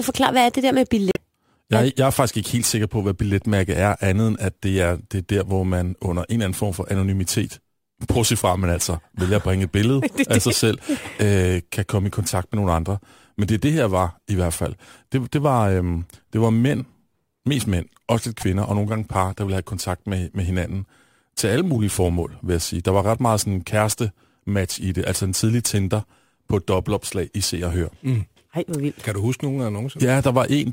at forklare, hvad er det der med Jeg, jeg er faktisk ikke helt sikker på, hvad billetmærke er, andet end at det er, det er der, hvor man under en eller anden form for anonymitet bortset fra, men altså, vil jeg bringe et billede af sig selv, øh, kan komme i kontakt med nogle andre. Men det, det her var i hvert fald, det, det, var, øh, det var mænd, mest mænd, også lidt kvinder, og nogle gange par, der ville have kontakt med, med hinanden til alle mulige formål, vil jeg sige. Der var ret meget sådan en kæreste-match i det, altså en tidlig Tinder på et dobbeltopslag i Se og Hør. Mm. Ej, hvor vildt. Kan du huske nogen annoncer? Ja, der var en, det